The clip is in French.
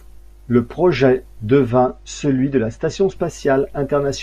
Le projet devint celui de la Station spatiale internationale.